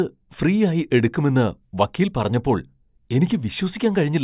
ഫ്രീയായി എടുക്കുമെന്ന് വക്കീൽ പറഞ്ഞപ്പോൾ എനിക്ക് വിശ്വസിക്കാൻ കഴിഞ്ഞില്ല.